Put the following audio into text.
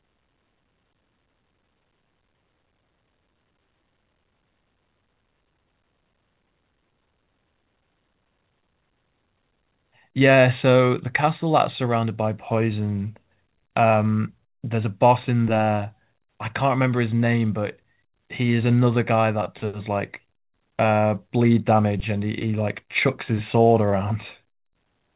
Yeah, so the castle that's surrounded by poison Um, there's a boss in there. I can't remember his name, but he is another guy that does like uh bleed damage and he, he like chucks his sword around.